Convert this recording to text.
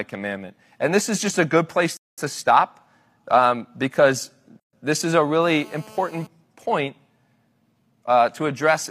commandment. And this is just a good place to stop um, because this is a really important point uh, to address